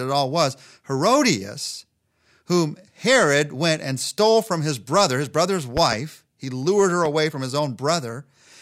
it all was, Herodias, whom Herod went and stole from his brother, his brother's wife, he lured her away from his own brother,